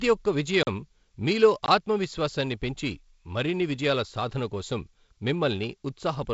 ఒక్క విజయం మీలో ఆత్మవిశ్వాసాన్ని పెంచి మరిన్ని విజయాల సాధన కోసం మిమ్మల్ని ఉత్సాహపరుస్తుంది.